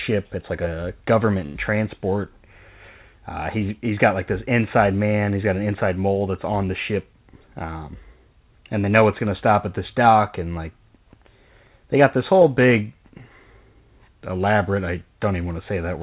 ship. It's like a government transport. Uh, he's he's got like this inside man. He's got an inside mole that's on the ship, um, and they know it's gonna stop at this dock. And like, they got this whole big, elaborate. I don't even want to say that